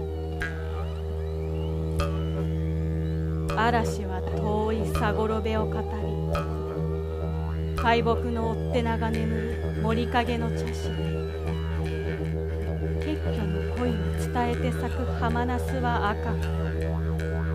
嵐は遠いさごろべを語り大木の追って長眠る森影の茶師結去の恋に伝えて咲く浜ナスは赤